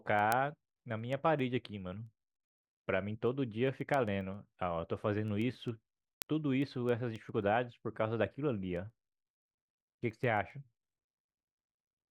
colocar na minha parede aqui, mano. Pra mim todo dia ficar lendo, ah, ó, eu tô fazendo isso, tudo isso, essas dificuldades por causa daquilo ali, ó. O que que você acha?